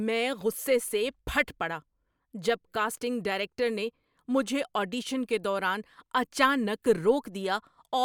میں غصے سے پھٹ پڑا جب کاسٹنگ ڈائریکٹر نے مجھے آڈیشن کے دوران اچانک روک دیا